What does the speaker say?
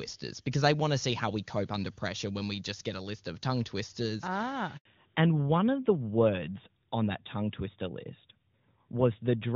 twisters because they want to see how we cope under pressure when we just get a list of tongue twisters. Ah. And one of the words on that tongue twister list was the